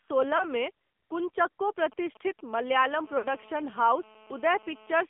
सोलहमे, कूंचक्को प्रतिष्ठित Malayalam production house Uday पिक्चर्सकेँ